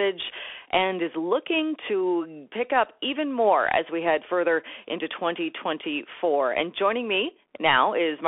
garbage and is looking to pick up even more as we head further into 2024. And joining me now is